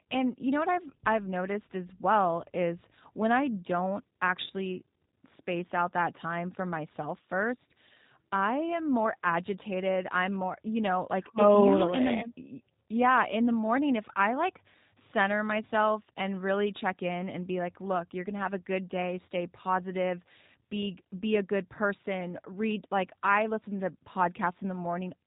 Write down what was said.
and you know what I've I've noticed as well is when I don't actually space out that time for myself first, I am more agitated. I'm more, you know, like totally. if you in the, yeah, in the morning, if I like center myself and really check in and be like, look, you're gonna have a good day, stay positive, be be a good person, read like I listen to podcasts in the morning